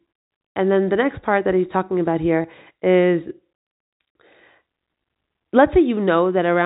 and then the next part that he's talking about here is let's say you know that around